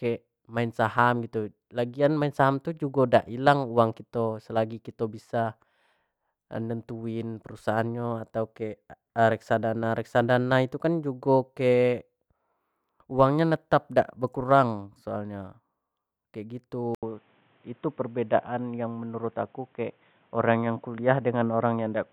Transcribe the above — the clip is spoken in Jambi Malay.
kek main saham gitu lagian main saham itu juga udah hilang uang gitu selagi kita bisa nentuin perusahaannya atau kayak reksadana reksadana itu kan cukup uangnya tetap berkurang soalnya kayak gitu itu perbedaan yang menurut aku kek orang yang kuliah dengan orang yang ndak